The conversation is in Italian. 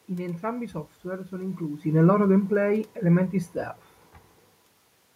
In entrambi i software sono inclusi, nel loro gameplay, elementi stealth.